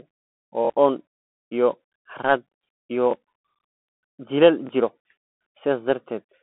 waqtiya oo jilaal jire